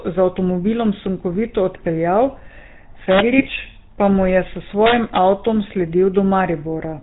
z avtomobilom sunkovito odpeljal, Ferlič pa mu je s svojim avtom sledil do Maribora.